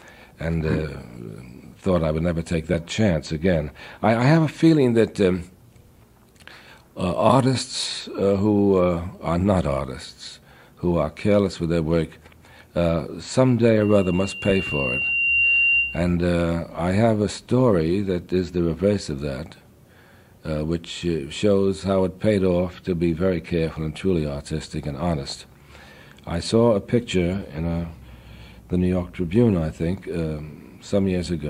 and uh, thought I would never take that chance again. I, I have a feeling that um, uh, artists uh, who uh, are not artists, who are careless with their work, uh, someday or other must pay for it and uh, I have a story that is the reverse of that, uh, which uh, shows how it paid off to be very careful and truly artistic and honest. I saw a picture in a, uh, the New York Tribune, I think, um, some years